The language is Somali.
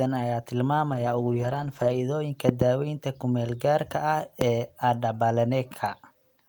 ayaa tilmaamaya ugu yaraan faa'iidooyinka daweynta ku-meel-gaarka ah ee adapaleneka.